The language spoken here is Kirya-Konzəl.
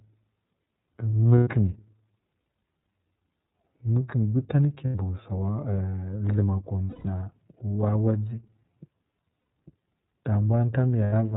məkəni məkəni gutan kibə wsa wa dləma kantə na wa wadʒi ta mbw nta miya ra